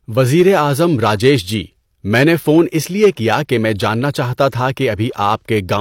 وزیر اعظم راجیش جی، میں نے فون اِس لئے کیا کہ میں جاننا چاہتا تھا کہ ابھی آپ کے گاؤں